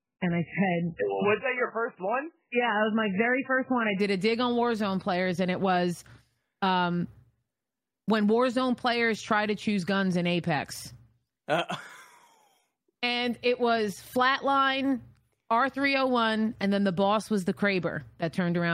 and I said, Was that your first one? Yeah, it was my very first one. I did a dig on Warzone players, and it was um, when Warzone players try to choose guns in Apex. Uh- and it was Flatline, R301, and then the boss was the Kraber that turned around